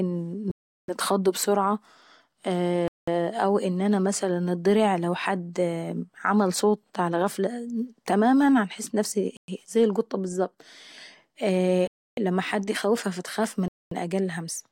نتخض بسرعه او مثلا نتضرع لو حد عمل صوت. تماما زي القطة بالظبط باحس نفسي زي القطة بالظبط لما حد يخوفها فتخاف من اقل همسة.